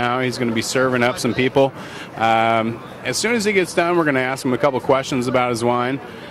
now. He's going to be serving up some people. Um, as soon as he gets done, we're going to ask him a couple questions about his wine,